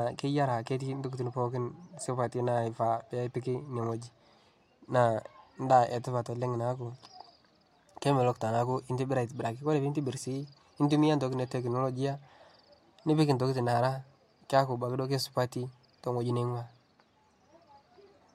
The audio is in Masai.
keyiara ketii intokitin pookin supati naifaa napiki ine wueji naa ndaa e tipat oleng' naaku kemelok tenaaku intibira aitibiraki. Kore piintibir sii nintumia intokitin e teknolojia nipik intokitin naara keeku kesupati te wueji ning'ua.